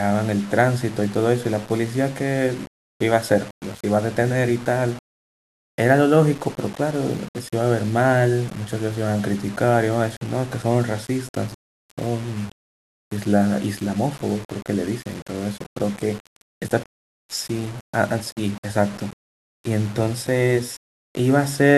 paraban el tránsito y todo eso, y la policía que iba a hacer, los iba a detener y tal. Era lo lógico, pero claro, se iba a ver mal, muchos los iban a criticar, iban a decir, no, que son racistas, son isla- islamófobos, creo que le dicen y todo eso, pero que está, sí, ah, ah, sí, exacto. Y entonces iba a